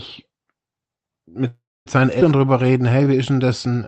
nicht mit seinen Eltern drüber reden, hey, wie ist denn das, ein,